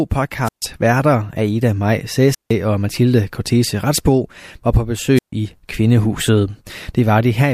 podcast værter, Aida Maj Sæsag og Mathilde Cortese Retsbo, var på besøg i Kvindehuset. Det var de her i